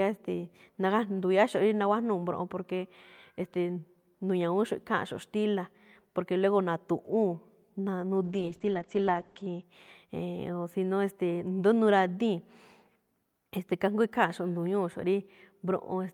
ste̱e̱, nagájnuu ndu̱ya̱áxo̱ꞌ rí naguájnúu̱ mbroꞌon, porque e̱ste̱e̱, nu̱ña̱wu̱únxo̱ꞌ kháanꞌxo̱ꞌ xtíla̱, porque luego na̱tu̱ꞌúu̱n ná nudii̱n xtíla̱ tsí lakiin. E̱e̱n o si no, e̱ste̱e̱, ndo̱ó nu̱radíi̱n. E̱ste̱e̱, kajngó ikháanꞌxo̱ꞌ ndu̱ñúu̱xo̱ꞌ rí mbroꞌon.